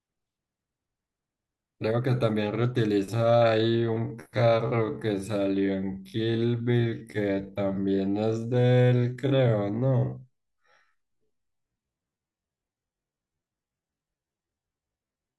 Creo que también reutiliza ahí un carro que salió en Kill Bill, que también es de él, creo, ¿no?